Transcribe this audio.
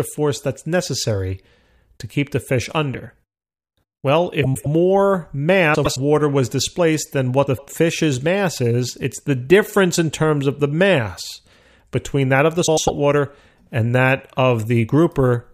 force that's necessary to keep the fish under? Well, if more mass of water was displaced than what the fish's mass is, it's the difference in terms of the mass between that of the saltwater and that of the grouper